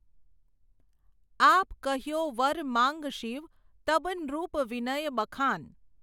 આપ કહ્યો વર માંગ શિવ, તબ નૃપ વિનય બખાન.